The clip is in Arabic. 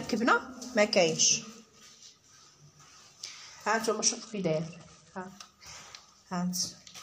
ركبنا ما كاينش هانتوما شوف كي داير ها هانت